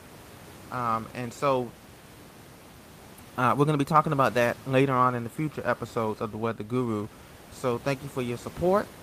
Um, and so uh, we're going to be talking about that later on in the future episodes of The Weather Guru. So thank you for your support